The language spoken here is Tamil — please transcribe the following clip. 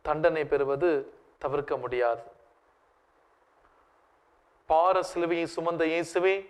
தண்டனை பெறுவது தவிர்க்க முடியாது பார சிலுவையை சுமந்த இயேசுவே